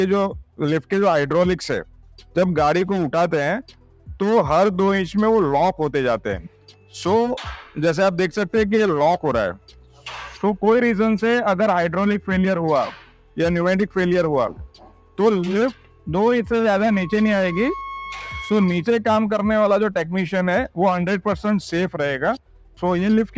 जो लिफ्ट के जो हाइड्रोलिक्स है जब गाड़ी को उठाते हैं तो हर दो इंच में वो लॉक होते जाते हैं सो so, जैसे आप देख सकते हैं कि ये लॉक हो रहा है तो so, कोई रीज़न से अगर हाइड्रोलिक फेलियर हुआ या न्यूमेटिक फेलियर हुआ तो लिफ्ट दो इससे ज़्यादा नीचे नहीं आएगी सो so, नीचे काम करने वाला जो टेक्नीशियन है वो 100 परसेंट सेफ रहेगा सो so, ये लिफ्ट के